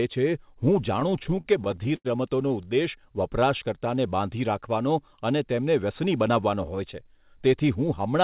છે, હું જાણું છું કે બધી રમતોનો ઉદ્દેશ વપરાશકર્તાને બાંધી રાખવાનો અને તેમને વ્યસની બનાવવાનો હોય છે, તેથી હું હમણાં